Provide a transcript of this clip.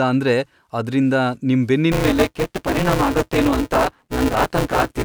ಅಂದ್ರೆ ಅದ್ರಿಂದ ನಿಮ್ ಬೆನ್ನಿನ್ ಮೇಲೆ ಕೆಟ್ ಪರಿಣಾಮ ಆಗತ್ತೇನೋ ಅಂತ ನಂಗ್ ಆತಂಕ ಆಗ್ತಿದೆ.